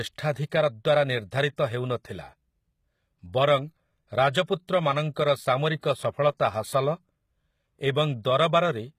ଜ୍ୟେଷ୍ଠାଧିକାର ଦ୍ୱାରା ନିର୍ଦ୍ଧାରିତ ହେଉନଥିଲା, ବରଂ ରାଜପୁତ୍ରମାନଙ୍କର ସାମରିକ ସଫଳତା ହାସଲ ଏବଂ ଦରବାରରେ